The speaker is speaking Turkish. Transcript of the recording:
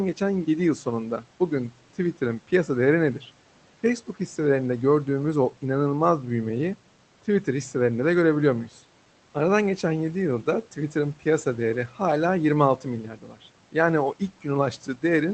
geçen 7 yıl sonunda bugün Twitter'ın piyasa değeri nedir? Facebook hisselerinde gördüğümüz o inanılmaz büyümeyi Twitter hisselerinde de görebiliyor muyuz? Aradan geçen 7 yılda Twitter'ın piyasa değeri hala 26 milyar dolar. Yani o ilk gün ulaştığı değerin